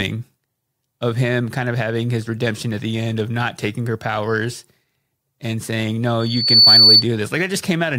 coming of him kind of having his redemption at the end of not taking her powers and saying, No, you can finally do this. Like it just came out of